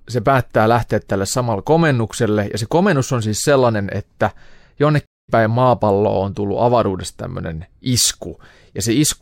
se päättää lähteä tälle samalle komennukselle, ja se komennus on siis sellainen, että jonnekin päin maapalloa on tullut avaruudesta tämmöinen isku, ja se isku